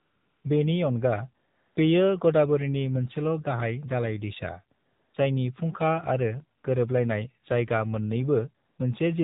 बेनि अनगा, बेयो ग'दावरीनि मोनसेल' गाहाय दालाय दैसा, जायनि फुंखा आरो गोरोबलायनाय जायगा मोन्नेबो मोनसे